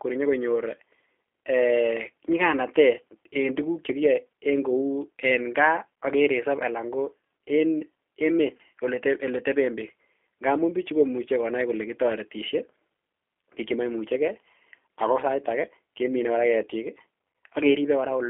kobakonyor um nyiganatet en tuguk chekiyoe en kou en gaa ak en resop anan ko emet eleteben biik ngamun bichu komuche konai kole kotoretisye biik chemoimuche gee ako sait age kemine ketik ih akeribe oldo